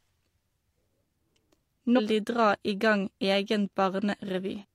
de dra i gang egen barnerevy.